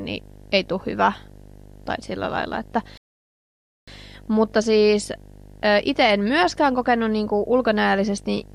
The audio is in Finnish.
niin ei tule hyvä. Tai sillä lailla, että... Mutta siis itse en myöskään kokenut niin kuin ulkonäöllisesti